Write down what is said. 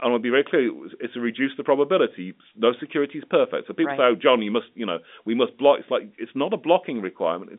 I want to be very clear, it's to reduce the probability. No security is perfect. So people right. say, oh, John, you must, you know, we must block. It's like, it's not a blocking requirement, it's